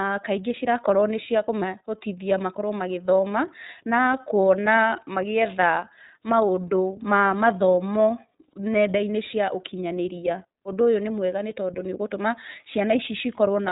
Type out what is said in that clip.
kaingĩ cirakorwo nĩ cia kũmahotithia makorwo magĩthoma na kuona magĩetha maũndũ ma mathomo nenda-inĩ cia ũkinyanĩria. Ũndũ ũyũ nĩ mwega, nĩ tondũ nĩ ũgũtũma ciana ici cikorwo na